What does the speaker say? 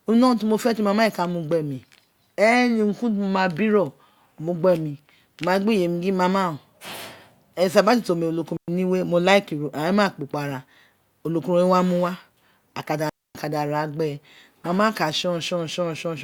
urun ti mo fe ti mama we ee ka mu gbe mi? uru ki uru ti me ma bro o wa mu gbe mi mo wa gin gbe iyemi gin mama esen isabatu ti olakunmi ni use mo like iro, ain maa kpokpo ara olekan re wa mu wa, aka da ra gbe mama ka da tson tsen tson tson